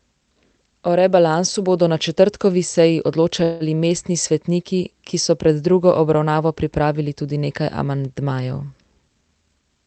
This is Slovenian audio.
O rebalansu bodo na četrtkovi seji odločali mestni svetniki, ki so pred drugo obravnavo pripravili tudi nekaj amandmajev.